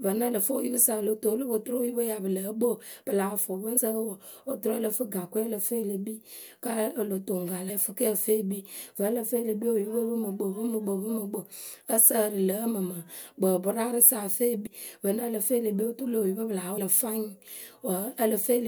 Vǝnɨ ǝ lǝ fɨ oyupǝ sa o lo toŋ wǝ́ o lo po turu oyupǝwe pǝ ya lǝ́ǝ kpɨ pǝ lah fʊ pǝ ŋ sǝǝ wǝǝ oturu ǝ lǝ fɨ gakɨwe ǝ lǝ fɨ e le kpii. Kǝ́ o lo toŋ pǝ a la ǝ fɨ kǝ e fɨ e kpii oyupǝ we pǝ ŋ mɨ kpɨ pǝ ŋ mɨ kpɨ ǝ sǝǝrɨ lǝ̌ kpǝǝpʊraarǝ sa ǝ fɨ e kpii vǝnɨ ǝ lǝ fɨ e le kpii oturu lö oyupǝ pɨ láa lǝ̈ fwaiŋ wǝ́ ǝ lǝ fɨ e le